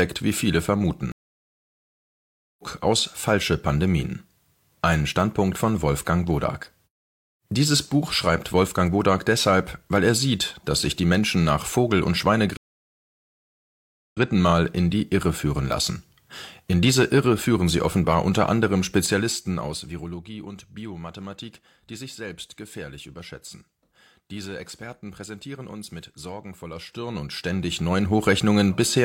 wie viele vermuten. aus Falsche Pandemien. Ein Standpunkt von Wolfgang Bodak. Dieses Buch schreibt Wolfgang Bodak deshalb, weil er sieht, dass sich die Menschen nach Vogel- und Schweinegrippe dritten Mal in die Irre führen lassen. In diese Irre führen sie offenbar unter anderem Spezialisten aus Virologie und Biomathematik, die sich selbst gefährlich überschätzen. Diese Experten präsentieren uns mit sorgenvoller Stirn und ständig neuen Hochrechnungen bisher